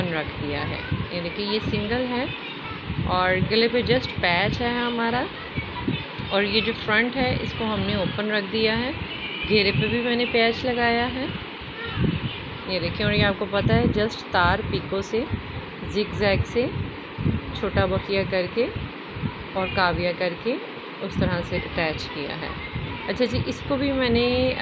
रख दिया है यानी कि ये सिंगल है और गले पे जस्ट पैच है हमारा और ये जो फ्रंट है इसको हमने ओपन रख दिया है घेरे पे भी मैंने पैच लगाया है ये देखिए और ये आपको पता है जस्ट तार पिको से जिक जैग से छोटा बकिया करके और काविया करके उस तरह से अटैच किया है अच्छा जी इसको भी मैंने